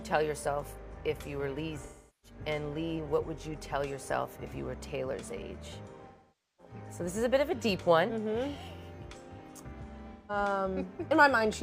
tell yourself if you were Lee's And Lee, what would you tell yourself if you were Taylor's age? So this is a bit of a deep one. Mm -hmm. Um, in my mind,